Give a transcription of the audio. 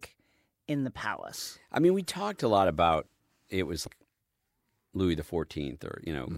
in the palace? I mean, we talked a lot about it was like Louis the Fourteenth, or you know,